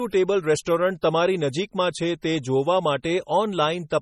table restaurant તમારી નજીકમાં છે તે જોવા માટે ઑનલાઇન